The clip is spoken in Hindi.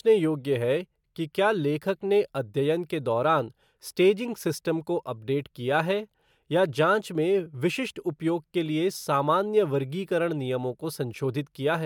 योग्य है कि क्या लेखक ने अध्ययन के दौरान स्टेजिंग सिस्टम को अपडेट किया है, या जाँच में विशिष्ट उपयोग के लिए सामान्य वर्गीकरण नियमों को संशोधित किया है।